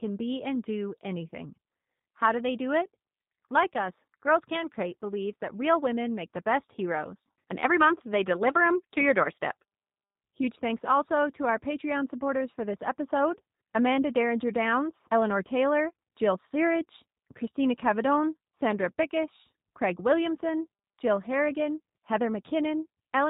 can be and do anything. How do they do it? Like us, Girls Can Crate believes that real women make the best heroes, and every month they deliver them to your doorstep. Huge thanks also to our Patreon supporters for this episode Amanda Derringer Downs, Eleanor Taylor, Jill Searage, Christina Cavadone, Sandra Bickish, Craig Williamson, Jill Harrigan, Heather McKinnon, Ellen